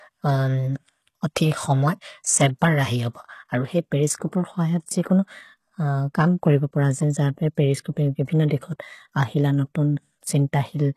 अथि खमए, सब्ब रहि होब। अरो हेइ पेरिस्चोपे होहए छे इकोनो कम् कोरिबोपर् अजेन्, जर्पे पेरिस्चोपे हेइ बेबिनो देखोत् अहिल नतुन्, सिन्तहिल्